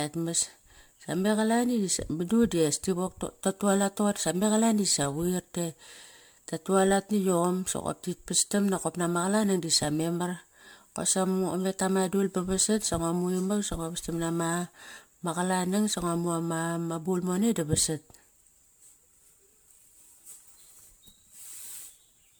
giat mas. Me qalani mudu dias ta tualat toqori, sa me qalani sa qoir ta tualat na yom. Sa qoir tit pastam nakop nama qalanang disa memar ngua met dama dul ba vasat sa ngua vastam nama qalanang, sa ngua mu ama bul mone da vasat.